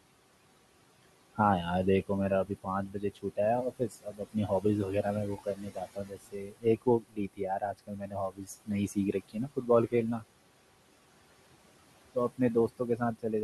हाँ यार देखो मेरा अभी पाँच बजे छूटा है ऑफिस अब अपनी हॉबीज़ वगैरह मैं वो करने जाता हूँ जैसे एक वो ली थी यार आजकल मैंने हॉबीज़ नई सीख रखी है ना फुटबॉल खेलना तो अपने दोस्तों के साथ चले